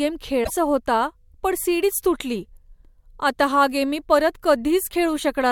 Game खेळायचा होता पण सी.डी.च तुटली. आता हा गेम मी परत कधीच खेळू शकणार